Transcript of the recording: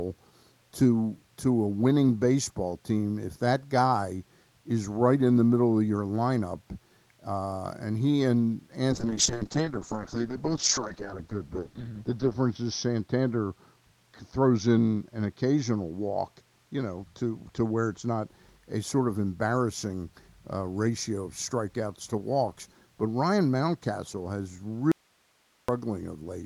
to to a winning baseball team if that guy is right in the middle of your lineup. Uh, and he and Anthony Santander, frankly, they both strike out a good bit. Mm-hmm. The difference is Santander throws in an occasional walk, you know, to, to where it's not a sort of embarrassing uh, ratio of strikeouts to walks. But Ryan Mountcastle has really struggling of late